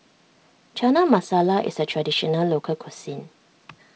Chana Masala is a Traditional Local Cuisine